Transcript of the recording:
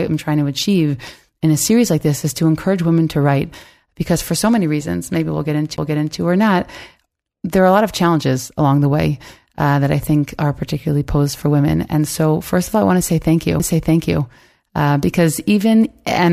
am trying to achieve in a series like this is to encourage women to write because for so many reasons, maybe we'll get into or not, there are a lot of challenges along the way uh, that I think are particularly posed for women. And so, first of all, I want to say thank you. Uh, because even and